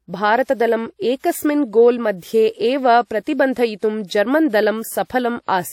भारत दलं एकस्मिन् गोल् मध्ये एव प्रतिबन्धयितुं जर्मन् दलं सफलम्